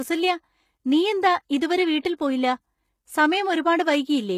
കൗസല്യ, നീ എന്താ ഇതുവരെ വീട്ടിൽ പോയില്ല? സമയം ഒരുപാട് വൈകിയില്ലേ?